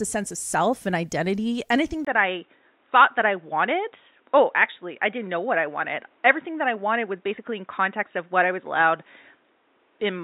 a sense of self and identity. Anything that I thought that I wanted, oh, actually, I didn't know what I wanted. Everything that I wanted was basically in context of what I was allowed in